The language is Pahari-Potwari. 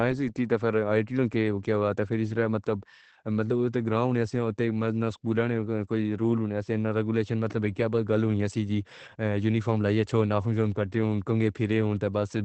سائنس کیتی تو پھر آئی ٹی دے ہوگئا ہوا تو پھر اس بارے مطلب مطلب اُدھر گرام ہونے توں اُتّے سکولاں کوئی رول ہونے توں ریگولیشن مطلب کیا گلا ہووے اسی جی یونیفارم لائیے چھو نافُوں چھو کٹے ہوں، کنگھے پھیرے ہوں تو بس